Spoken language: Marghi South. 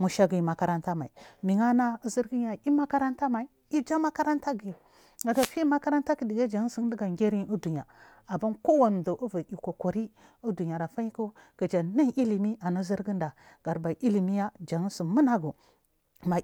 nusha guy umakarantami kuna uzur guy aiya makaranta mai iuja maka ranta guy maga fiy umakaranta ku dugi jan sudugu angiriy udun ya dukuwan mdu ivir kuku li kuja nall ilimi anu uzur gunda gadu bar ilimiya jan sumunagu